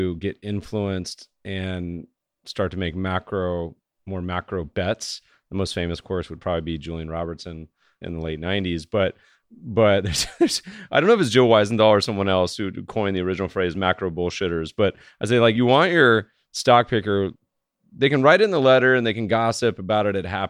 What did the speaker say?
get influenced and start to make macro more macro bets. The most famous course would probably be Julian Robertson in the late 90s, but but there's, there's, I don't know if it's Joe Weisenthal or someone else who coined the original phrase macro bullshitters, but I say like you want your stock picker they can write in the letter and they can gossip about it at happy